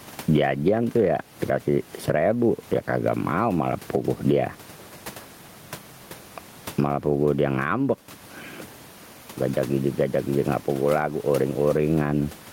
Jajan tu ya dikasih serebu ya kagak mau malah puguh dia malah puguh dia ngambek gajag gijig gajag gijig nggak puguh lagu uring uringan